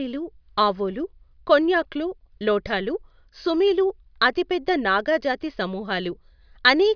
ఆవోలు, కొన్యాక్లు, లోఠాలు, సుమీలు అతిపెద్ద నాగా జాతి సమూహాలు. అనేక